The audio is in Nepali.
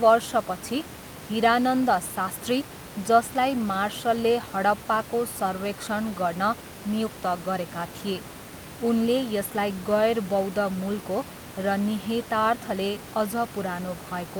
वर्षपछि, हिरानन्द शास्त्री, जसलाई मार्सलले हडप्पाको सर्वेक्षण गर्न नियुक्त गरेका थिए, उनले यसलाई गैर बौद्ध मूलको र निहितार्थले अझ पुरानो भएको